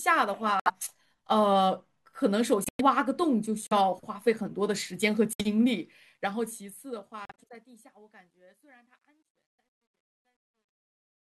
下的话，呃，可能首挖个洞就需要花费很多的时间和精力，然后其次的话，住在地下，我感觉虽然它安全，但是也实在是